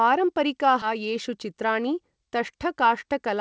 पारम्परिकाः येषु चित्राणि, तष्ठकाष्ठकलाकृतयः,